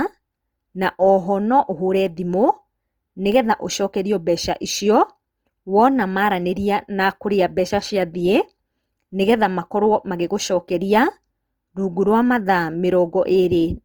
na oho no ũhũre thimũ nĩ getha ũcokerio mbeca icio wona maranĩria na kũrĩa mbeca ciathiĩ, nĩ getha makorwo magĩgũcokeria rungu rwa mathaa mĩrongo ĩrĩ